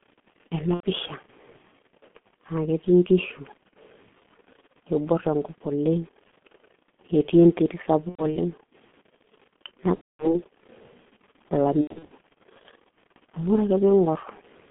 ena pisha ,na ketii nkishu ,neibor enkop oleng, etii enterit sapuk oleng nadamu olameyu, amu ore peingor